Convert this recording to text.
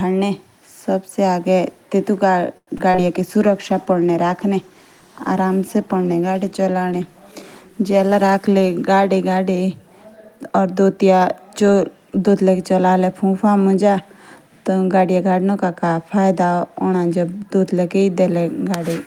मुखे।